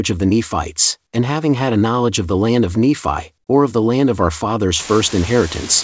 of the Nephites, and having had a knowledge of the land of Nephi, or of the land of our father's first inheritance, and